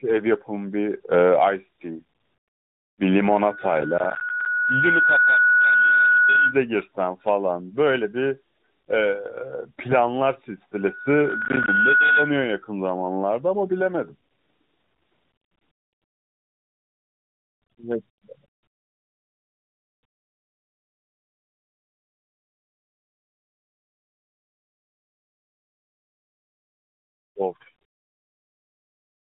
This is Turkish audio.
ev yapımı bir e, iced tea. Bir limonatayla günü kapatsam yani denize girsem falan böyle bir e, planlar silsilesi zihnimde dolanıyor yakın zamanlarda ama bilemedim. Evet. Of.